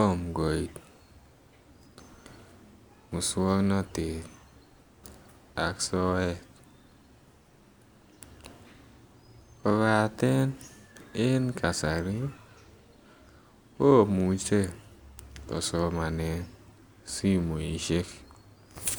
koit muswongnotet ak soet kobaten en kasari komuche kosomanen simoishek